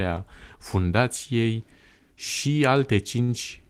fundației și alte 5